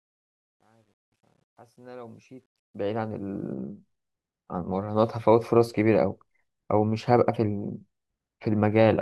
مش عارف مش عارف حاسس ان انا لو مشيت بعيد عن ال... عن المراهنات هفوت فرص كبيرة أوي او مش هبقى في ال... في المجال